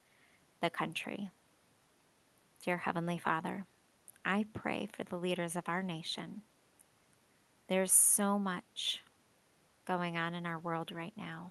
the country. Dear Heavenly Father, I pray for the leaders of our nation. There's so much going on in our world right now.